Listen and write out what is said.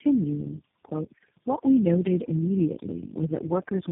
continue quote, What we noted immediately was that workers were